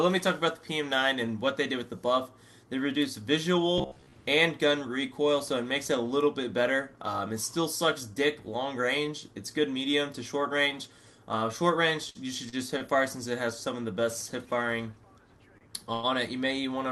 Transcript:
let me talk about the PM9 and what they did with the buff. They reduced visual and gun recoil, so it makes it a little bit better. Um, it still sucks dick long range. It's good medium to short range. Uh, short range, you should just hip fire since it has some of the best hip firing on it. You may want to